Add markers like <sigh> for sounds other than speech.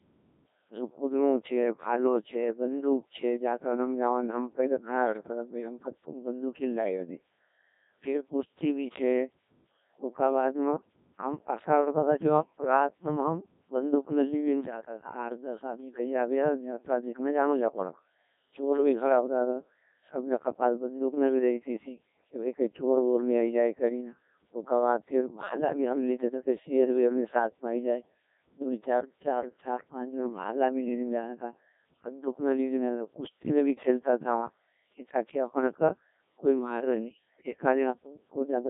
<noise> शुकुद्मों चे, फालों चे, बंदूक चे, जात्रानम जावांध हम पहले खाया गड़ता था, <hesitation> बही हम कत बंदूकी लाई रदे, फिर कुष्ठी भी चे, उका बाद में हम असा गड़ता था। प्रातनम हम बंदूक न लिए जाता था, हार दस आगी कही आभिया, न्यात्रा देखना जानो जा परक। चोर भी खड़ावता था, सब न कपाल बंदूक न भी दाई थी थी, कोई कोई चोर वोर ने आए जाए करीन, उका बाद फिर भाला भी हम लिए जाता था, कोई सेर वेर ने साथ माई जाए, दुई चार, चार, चार, पांज़ण, भाला भी लिए जा था। बंदूक न लिए जा था, कुष्टी न भी खेलता था हमा, <hesitation> कि ताकि अख़णक कोई महर नहीं, एकाले न कोई जादा